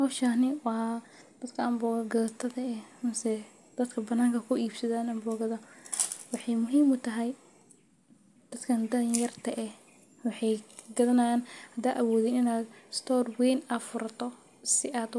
Howshan waa dadka amboga gadatada eh mise dadka bananka kuibsadan ambogada , waxay muhim utahay dadka da'a yarta eh oo awodin stor weyn in aa furato si aa